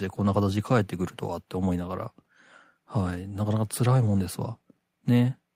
てこんな形で帰ってくるとはって思いながら、はい、なかなか辛いもんですわ。ね、